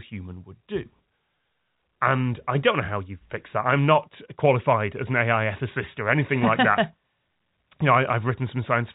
human would do. And I don't know how you fix that. I'm not qualified as an AI ethicist or anything like that. you know, I, have written some science